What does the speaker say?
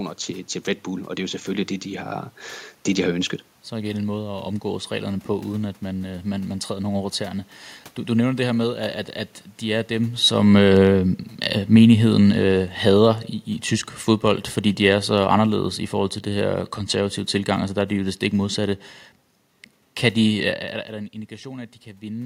til, til Red Bull, og det er jo selvfølgelig det, de har, det, de har ønsket. Så igen en måde at omgås reglerne på, uden at man, øh, man, man træder nogle over tæerne. Du, du nævner det her med, at, at de er dem, som øh, menigheden øh, hader i, i tysk fodbold, fordi de er så anderledes i forhold til det her konservative tilgang. Altså der er de jo det stik modsatte kan de, er, er der en indikation af, at de kan vinde